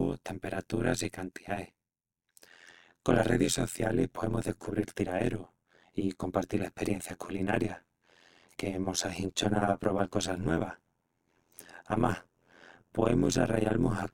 temperaturas i cantiais. Colas redis socialis poemus descubril tiraerus i compartil esperiencias culinarias, que mos ahinchona a preval cosas nuevas. Amás, poemus arrayal-mus a